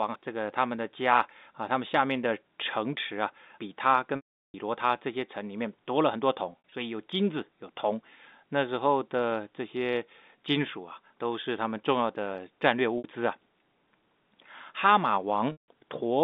王这个他们的家啊，他们下面的城池啊，比他跟罗他这些城里面多了很多铜，所以有金子，有铜。那时候的这些金属啊，都是他们重要的战略物资啊。哈马王陀